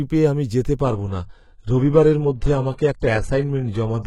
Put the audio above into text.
ট্রিপে আমি যেতে পারবো না। রবিবারের মধ্যে আমাকে একটা অ্যাসাইনমেন্ট জমা